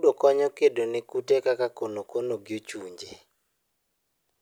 konyo kdone kute kaka konokono gi ochunge